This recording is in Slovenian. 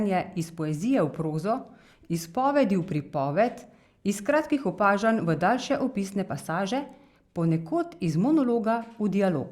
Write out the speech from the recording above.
iz poezijo v prozo, izpovedi v pripoved, iz kratkih opažanj v daljše opisne pasaže, ponekod iz monologa v dialog.